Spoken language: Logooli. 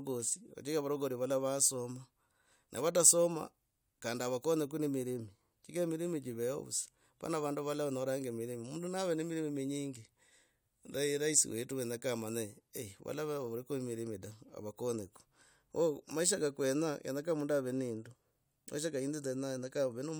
varogosi, tigraa varogori. valala vasoma na watasoma kandi avakonyeke ne mirimi chigira mirimi chivoho vudza pana vandu valala vanyorangu mirimi. Mundu nava nemirimi minyingi ro rais wetu kenyakaa amanye valala vavurako mirimi da, avakonyeko ooh. Maisha kakwenyaa kenyakaa mundu noindu. Maisha av